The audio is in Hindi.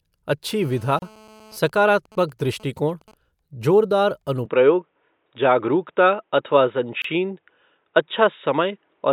अच्छी विधा, सकारात्मक दृष्टिकोण, जोरदार अनुप्रयोग, जागरूकता अथवा ज़ंशीन, अच्छा समय और